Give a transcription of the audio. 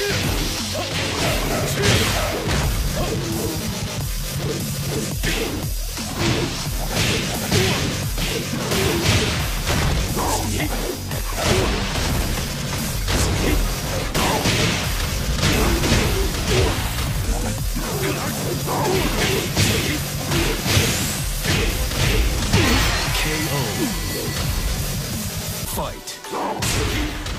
Fight.